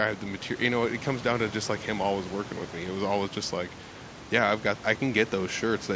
the material? You know, it comes down to just like him always working with me. It was always just like, Yeah, I've got I can get those shirts that